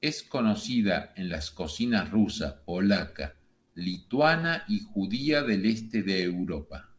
Es conocida en las cocinas rusa, polaca, lituana y judía del este de Europa.